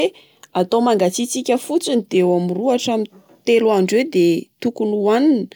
atao mangatsitsaika fotsiny? Dia eo amin'ny roa hatramin'ny telo andro eo de tokony hohanina.